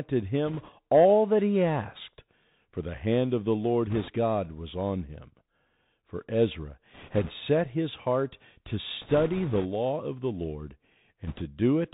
him all that he asked, for the hand of the Lord his God was on him. For Ezra had set his heart to study the law of the Lord, and to do it,